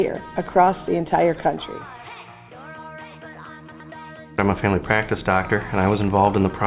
across the entire country. I'm a family practice doctor, and I was involved in the